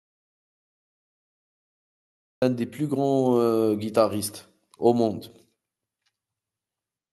l'un des plus grands, heu, guitaristes au monde.